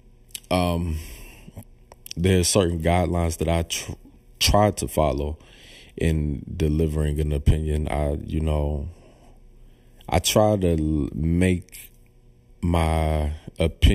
Um, there's certain guidelines that I tr- try to follow in delivering an opinion. I, you know, I try to make my